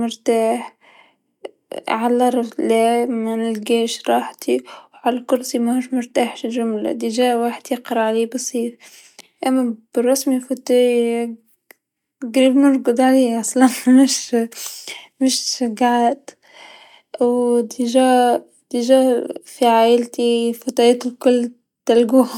مرتاح، على لارض لا منلقاش راحتي و على الكرسي ماهوش مرتاح جمله، أصلا واحد يقرا عليه بسيف، أما بالرسمي فوتاي قريب نرقد عليه أصلا مش، مش قعاد و أصلا، أصلا في عايلتي فوتايات الكل طلقوهم.